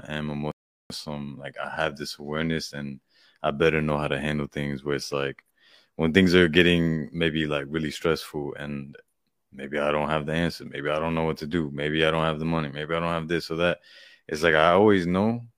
am a Muslim, like I have this awareness and I better know how to handle things. Where it's like when things are getting maybe like really stressful and maybe I don't have the answer, maybe I don't know what to do, maybe I don't have the money, maybe I don't have this or that. It's like I always know